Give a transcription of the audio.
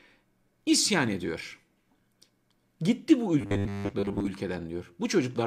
isyan ediyor. Gitti bu ülkenin çocukları bu ülkeden diyor. Bu çocuklar